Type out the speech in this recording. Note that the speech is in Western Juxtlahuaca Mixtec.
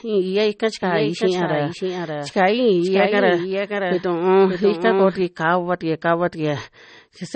ii iya ika chi kai xi'a ra chi kai ii iya ka ra. Ví tu'u ika ko tu ku i ka va tu ka va tu ku i ya xi